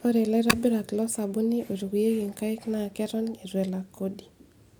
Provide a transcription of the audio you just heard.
Ore laitobirak losabuni oitukuyieki nkaik naa ketoni eitu elak kodi.